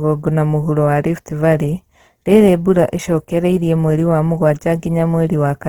rũgongo na mũhuro wa Rift Valley rĩrĩ mbura ĩcokereirie mweri wa mũgwanja nginya mweri wa